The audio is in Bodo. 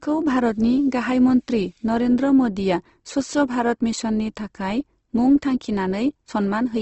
भारतनि गाहाय मन्त्री नरेंद्र म'दीया स्वच्छ भारत मिशननि थाखाय मुं थांखिनानै सन्मान